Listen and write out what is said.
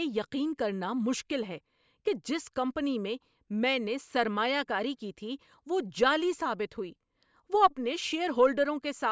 یقین کرنا مشکل ہے کہ جس کمپنی میں میں نے سرمایہ کاری کی تھی وہ جعلی ثابت ہوئی۔ وہ اپنے شیئر ہولڈروں کے ساتھ